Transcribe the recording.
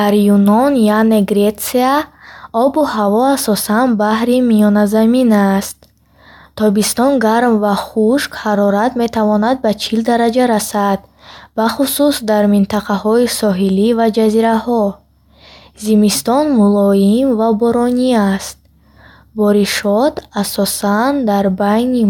Юнон яъне Гретсия обу ҳаво асосан баҳри Миёназамин аст. Тобистон гарм ва хушк, ҳарорат метавонад ба чил дараҷа расад, бахусус дар минтақаҳои соҳилӣ ва ҷазираҳо. Зимистон мулоим ва боронӣ аст, боришот асосан дар байни